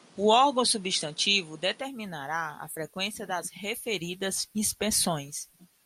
O órgão substantivo determinará a freqüência das referidas inspeções.